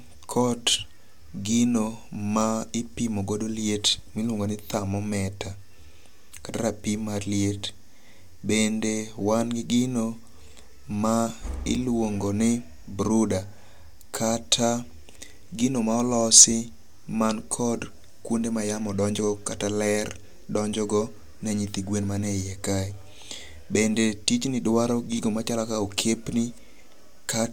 kod gino ma ipimo godo liet miluongo ni thermometer kata rapim mar liet bende ewan gi gino ma iluongo ni brooder kata gino molosi man kod kuonde ma yamo donjo go kata ler donjo go ne nyithi gwen man eiye ka. Bende tijni dwaro gigo machalo kaka okepni kata